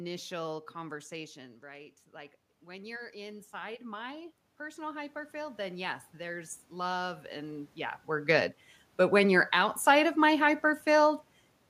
initial conversation, right? Like when you're inside my personal hyperfield, then yes, there's love and yeah, we're good. But when you're outside of my hyperfield,